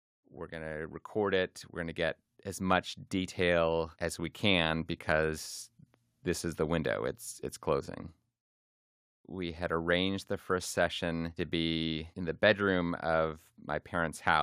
We're going to record it. We're going to get as much detail as we can because this is the window. It's, it's closing we had arranged the first session to be in the bedroom of my parents'